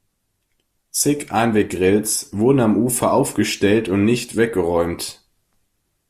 Zig Einweggrills wurden am Ufer aufgestellt und nicht weggeräumt.